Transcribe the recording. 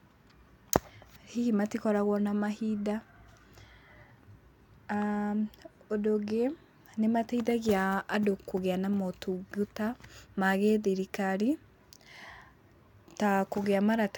hihi matikoragwo na mahinda. Ũndũ ũngĩ nĩmateithagia andũ kũgĩa na motungata ma gĩthirikari ta kũgĩa maratathi,